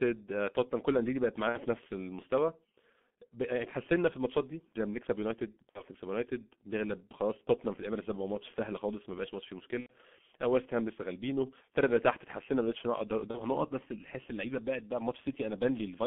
آه، توتنهام كل الانديه دي بقت معانا في نفس المستوى يعني اتحسنا في الماتشات دي بنكسب يونايتد بنعرف نكسب يونايتد بنغلب خلاص توتنهام في الاميريتس بقى ماتش سهل خالص ما بقاش ماتش فيه مشكله آه، ويست هام لسه غالبينه الفرقه اللي تحت اتحسنا ما بقتش قدامها نقط بس تحس اللعيبه بقت بقى ماتش سيتي انا بنلي الفايبس